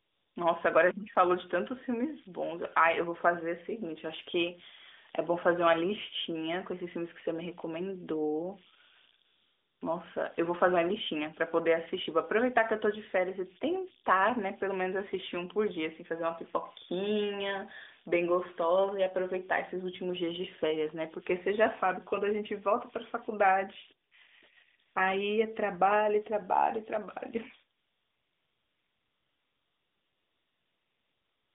Nossa, agora a gente falou de tantos filmes bons. Ah, eu vou fazer o seguinte, eu acho que é bom fazer uma listinha com esses filmes que você me recomendou. Nossa, eu vou fazer uma listinha pra poder assistir. Vou aproveitar que eu tô de férias e tentar, né, pelo menos assistir um por dia, assim, fazer uma pipoquinha bem gostosa e aproveitar esses últimos dias de férias, né? Porque você já sabe, quando a gente volta pra faculdade, aí é trabalho, trabalho, trabalho.